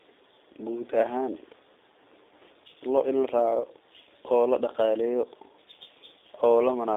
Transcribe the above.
Guud ahaan loo in laraaco oo la daqaleeyo